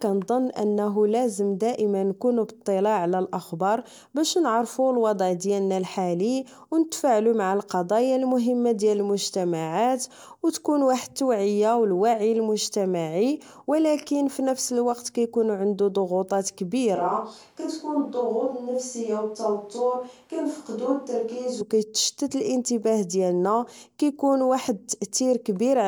كنظن أنه لازم دائما نكونو بطلاع على الأخبار باش نعرفو الوضع ديالنا الحالي أو نتفاعلو مع القضايا المهمة ديال المجتمعات أو تكون واحد التوعية أو الوعي المجتمعي ولكن فنفس الوقت كيكونو عندو صغوطات كبيرة كتكون الضغوط النفسية أو التوتر كنفقدو التركيز أو كيتشتت الإنتباه ديالنا كيكون واحد التأثير كبير